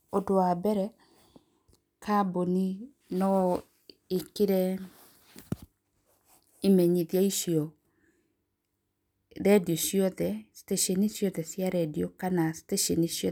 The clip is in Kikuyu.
Ũndũ wa mbere kambuni no ĩkĩre ĩmenyithia icio radio ciothe ceceni ciothe cia radio kana stacĩni ciothe